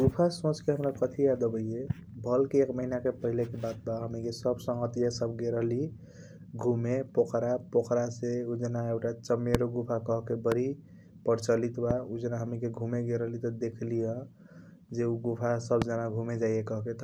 गुफा सोच के हाम्रा कथी याद आबाइया भल के एक महिना के पहिले के बात बा हमैके सब संघटिया सब गेल राहली घूमे पोखरा । पोखरा से उजान एउटा चमेरो गुफा कहके बारी परचलित बा उजना हमैके घूमे गेल राहली त देखा लीहा । ज उ गुफा सब जाना घूमे जाइया कहके